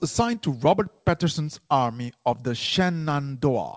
assigned to Robert Patterson's Army of the Shenandoah.